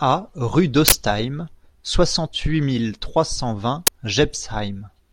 A rue d'Ostheim, soixante-huit mille trois cent vingt Jebsheim